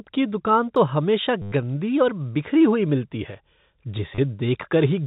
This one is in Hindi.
आपकी दुकान तो हमेशा गंदी और बिखरी हुई मिलती है जिसे देख कर ही